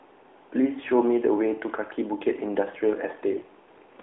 Please Show Me The Way to Kaki Bukit Industrial Estate